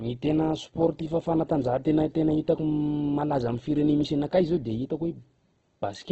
Gny tena sportif fanatanjahantena tena hitako malaza am'firene misy anakahy zao de hitako hoe baskety